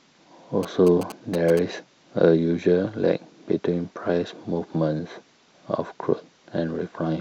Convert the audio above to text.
also there is a usual lag between price movements of crude and refined